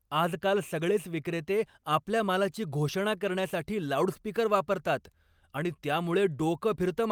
आजकाल सगळेच विक्रेते आपल्या मालाची घोषणा करण्यासाठी लाऊडस्पीकर वापरतात आणि त्यामुळे डोकं फिरतं